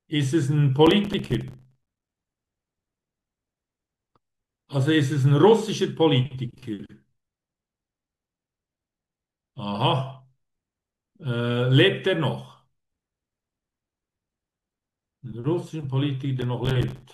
Ist es ein Politiker? Also ist es ein russischer Politiker. Aha. Äh, lebt er noch? Ein russischer Politiker, der noch lebt.